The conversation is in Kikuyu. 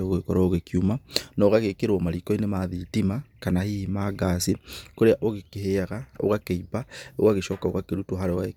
ũgũgĩkorwo ũkiuma, na ũgagĩĩkĩrwo mariko-inĩ ma thitima kana hihi ma gas kũrĩa ũgũkĩhĩaga, ũgakĩimba, ũgagĩcoka ũgakĩrutwo harĩa ũgagĩĩkĩrwo